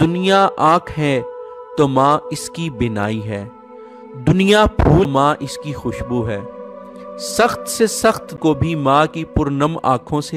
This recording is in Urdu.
دنیا آنکھ ہے تو ماں اس کی بینائی ہے دنیا پھول ماں اس کی خوشبو ہے سخت سے سخت کو بھی ماں کی پرنم آنکھوں سے